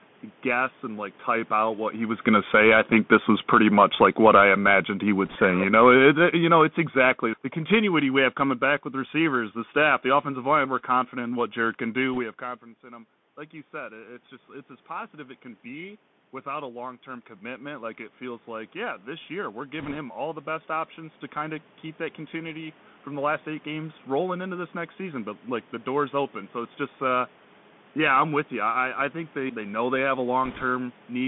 guess and like type out what he was going to say i think this was pretty much like what i imagined he would say you know it, it, you know it's exactly the continuity we have coming back with receivers the staff the offensive line we're confident in what jared can do we have confidence in him like you said it, it's just it's as positive it can be without a long-term commitment like it feels like yeah this year we're giving him all the best options to kind of keep that continuity from the last eight games rolling into this next season but like the door's open so it's just uh yeah, I'm with you. I, I think they, they know they have a long term need